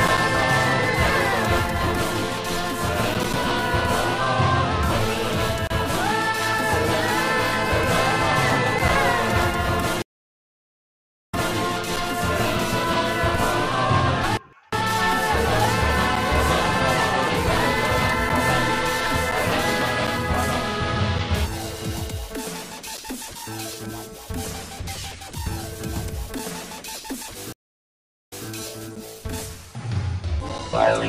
Thank